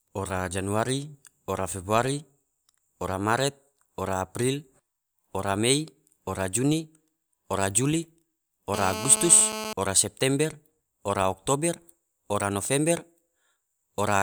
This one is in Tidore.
Ora januari, ora februari, ora maret, ora april, ora mei, ora juni, ora juli, ora agustus, ora september, ora oktober, ora november, ora